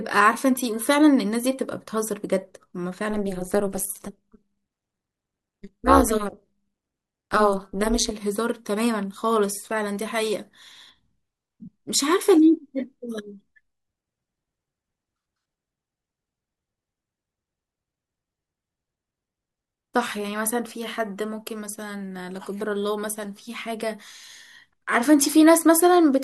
بتبقى عارفة انتي وفعلا الناس دي بتبقى بتهزر بجد هما فعلا بيهزروا بس ده هزار اه ده مش الهزار تماما خالص فعلا دي حقيقة مش عارفة ليه بجد. صح يعني مثلا في حد ممكن مثلا لا قدر الله مثلا في حاجة عارفة انتي في ناس مثلا